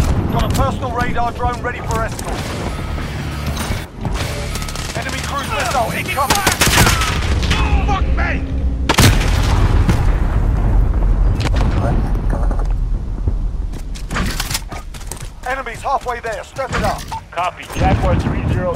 Hostile incoming! Fuck me! Enemies halfway there, step it up. Copy. Jaguar three zero